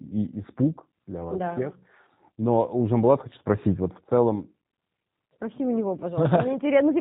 и испуг для вас да. всех. Но у Жамбулат хочу спросить, вот в целом... Спроси у него, пожалуйста. Мне интересно, ну